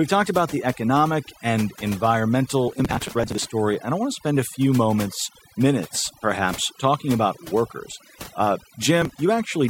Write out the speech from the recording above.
We've talked about the economic and environmental impacts or threads of this story, and I want to spend a few moments, minutes perhaps, talking about workers. Uh, Jim, you actually